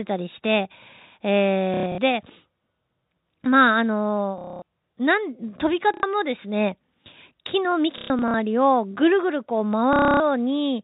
たりして、えー、で、まああのー、なん、飛び方もですね、木の幹の周りをぐるぐるこう回ように、